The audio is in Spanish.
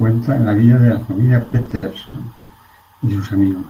cuenta la vida de la familia "Patterson" y sus amigos.